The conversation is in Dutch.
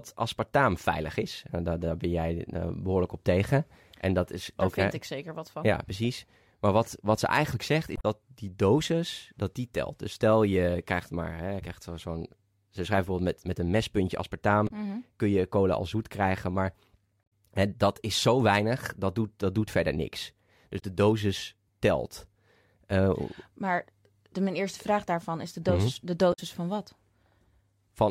dat aspartaam veilig is. En nou, daar, daar ben jij eh, behoorlijk op tegen. En dat is daar ook. Daar vind ik zeker wat van. Ja, precies. Maar wat, wat ze eigenlijk zegt is dat die dosis, dat die telt. Dus stel je krijgt maar, hè, krijgt zo'n ze schrijven bijvoorbeeld met, met een mespuntje aspartaam mhm. kun je cola al zoet krijgen. Maar hè, dat is zo weinig, dat doet, dat doet verder niks. Dus de dosis telt. Eh, maar de, mijn eerste vraag daarvan is de dosis, mhm. de dosis van wat? Van,